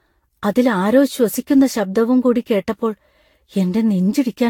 അതിൽ ആരോ ശ്വസിക്കുന്ന ശബ്ദവും കൂടി കേട്ടപ്പോൾ എൻ്റെ നെഞ്ചിടിക്കാൻ